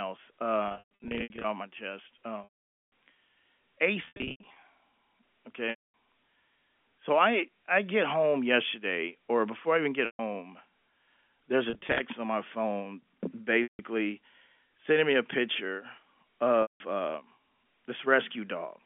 else uh needed to get on my chest. Um, AC. Okay. So I I get home yesterday, or before I even get home, there's a text on my phone basically sending me a picture of uh, this rescue dog.